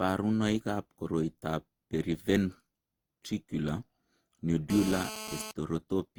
kabarunoikab koroitoab periventricular nodular heterotopia?